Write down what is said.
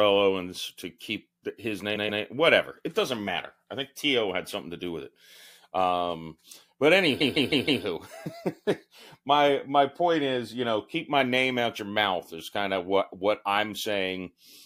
Owens to keep his name, whatever. It doesn't matter. I think T.O. had something to do with it. Um, but anywho, my my point is, you know, keep my name out your mouth is kind of what what I'm saying